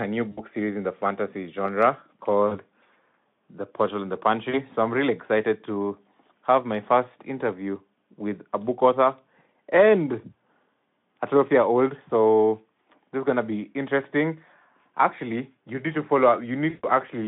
her new book series in the fantasy genre called The Portal in the Pantry. So, I'm really excited to have my first interview with a book author and a 12 year old. So, this is going to be interesting. Actually, you need to follow up. You need actually